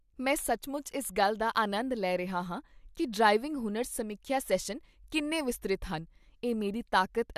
ਮੈਂ ਸੱਚਮੁੱਚ ਇਸ ਗੱਲ ਦਾ ਆਨੰਦ ਲੈ ਰਿਹਾ ਹਾਂ ਕੀ ਡ੍ਰਾਈਵਿੰਗ ਹੁਨਰ ਸਮੀਖਿਆ ਸੈਸ਼ਨ ਕਿੰਨੇ ਵਿਸਤ੍ਰਿਤ ਹਨ, ਇਹ ਮੇਰੀ ਤਾਕਤ